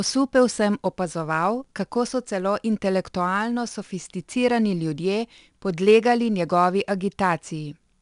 Osupel sem opazoval, kako so celo intelektualno sofisticirani ljudje podlegali njegovi agitaciji.